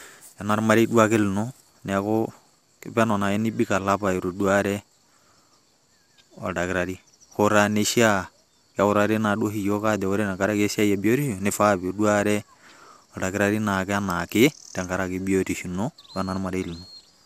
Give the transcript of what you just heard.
enomarei duake lino. Neeku kepono nai nibik olapa ituduare oldakitari. Ho taa neishaa, eutari naduoshi yiok ajo ore ake esiai ebiotisho, nifaa pi duare oldakitari na kenaake tenkaraki biotisho ino wenormarei lino.